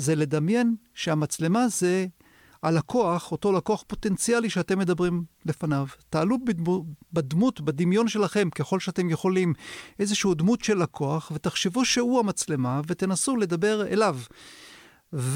זה לדמיין שהמצלמה זה הלקוח, אותו לקוח פוטנציאלי שאתם מדברים לפניו. תעלו בדמות, בדמיון שלכם, ככל שאתם יכולים, איזושהי דמות של לקוח, ותחשבו שהוא המצלמה, ותנסו לדבר אליו.